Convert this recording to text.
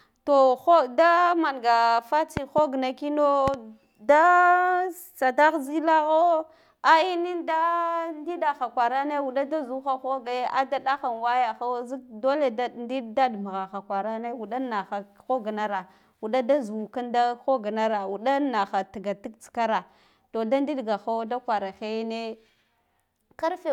to ho da manga futsi hogna kina da sadah zilagho a inin da ndidaha kwarane wuda da zuha hoge a da ɗaha an wayaho zik dole da ndil dadd mughaha kwarane wuda da naha k hognara wuɗa da zukidda hognara wuɗa naha tiga tig tsik ara to nda ndilgaho da kwara heyene karfe